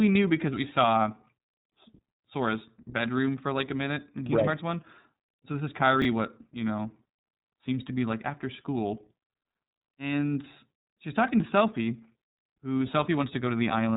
we knew because we saw Sora's bedroom for like a minute in Kingdom right. Hearts One. So this is Kairi, what you know, seems to be like after school, and she's talking to Selphie, who Selphie wants to go to the